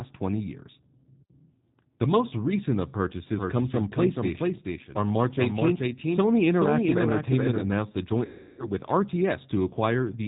20 years. The most recent of purchases comes from PlayStation, on March 18th, Sony Interactive Entertainment announced a joint with RTS to acquire the